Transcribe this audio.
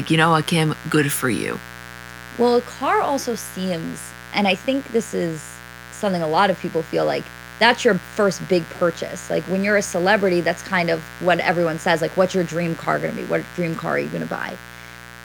you know what, Kim, good for you. Well, a car also seems, and I think this is something a lot of people feel like that's your first big purchase. Like when you're a celebrity, that's kind of what everyone says like, what's your dream car going to be? What dream car are you going to buy?